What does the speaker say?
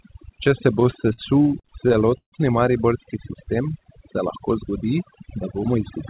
Če se bo sesul celotni mariborski sistem, se lahko zgodi, da bomo